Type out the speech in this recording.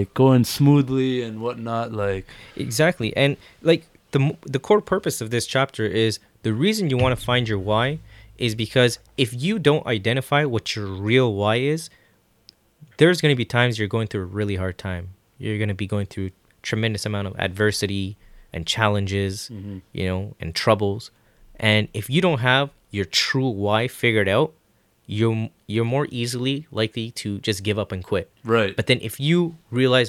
going smoothly and whatnot. Like exactly, and like the the core purpose of this chapter is the reason you want to find your why is because if you don't identify what your real why is, there's going to be times you're going through a really hard time. You're going to be going through tremendous amount of adversity and challenges, mm-hmm. you know, and troubles. And if you don't have your true why figured out, you're you're more easily likely to just give up and quit. Right. But then if you realize